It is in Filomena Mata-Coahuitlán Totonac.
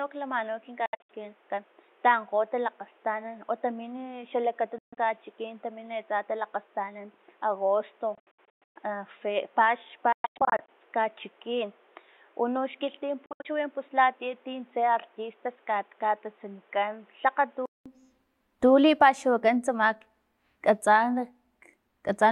lamanau kin kachikinkan, tankgo talakgastanan o tamini xalakatununk kachikin tamini talakgastanan agosto, fe pax- paxkua kachikin, unox kilhtin kachikin latiyan tintse artistas ka- ka tasanikan tlakga tu- tu lipaxawakan tsama atsa nak atsa